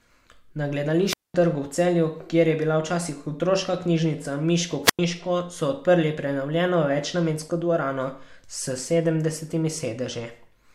Na Gledališkem trgu v Celju, kjer je bila včasih otroška knjižnica Miško Knjižko, so odprli prenovljeno večnamensko dvorano s sedemdesetimi sedeži.